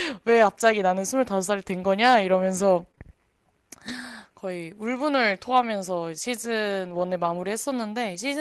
왜 갑자기 나는 스물다섯 살이 된 거냐 이러면서 거의 울분을 토하면서 시즌 1을 마무리했었는데 시즌